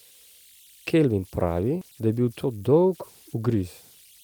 Kelvin pravi, da je bil to dolg ugriz.